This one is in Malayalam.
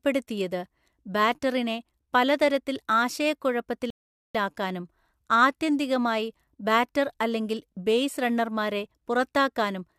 ഉൾപ്പെടുത്തിയത് ബാറ്ററിനെ പല തരത്തിൽ ആശയക്കുഴപ്പത്തിലാക്കാനും ആത്യന്തികമായി ബാറ്റർ അല്ലെങ്കിൽ ബേസ് റണ്ണർമാരെ പുറത്താക്കാനും